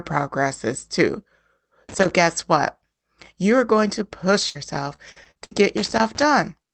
progresses too. So guess what? You're going to push yourself to get yourself done